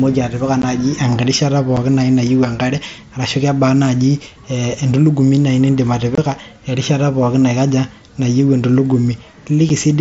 atipika naji enkae rishata naaji nayiu enkare ashuu kebaa naji entulugumi nayii nindipa atioika erishata pookin naikaja nayiu entulugumi niliki dii